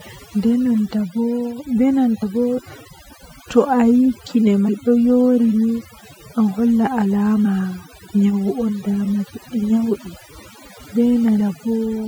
ngamman o deita o wallina hakkilo maako be hakkilo o waran o heba kuugal bako o heba manbo to odon mari ceede sedda haa juude maako ndikka ofudda wailitukki ofudda sana'a ofudda wadugo be hakkilo hakkilo wawan kanjumma